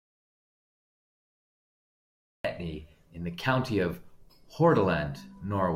Etne in the county of Hordaland, Norway.